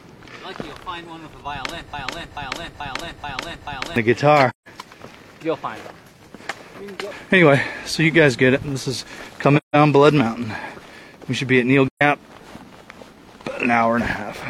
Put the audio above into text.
a guitar. You'll find it. Anyway, so you guys get it. This is coming down Blood Mountain. We should be at Neel Gap about an hour and a half.